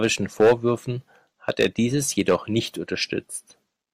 Vorwürfen hat er dieses jedoch nicht unterstützt.